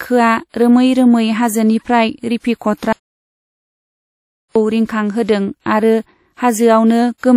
दैंखोआ रोमै रोमै हाजोनिफ्राय रिफिखत्रानै रिंखां होदों आरो हाजोयावनो